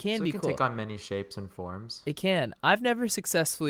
can so be it can cool. take on many shapes and forms. It can. I've never successfully